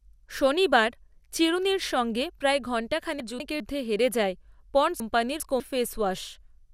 শনিবার চিরুনির সঙ্গে প্রায় ঘন্টা খানেকের যুদ্ধে হেরে যায় পণ্ডস কোম্পানীর ফেস ওয়া‍‍শ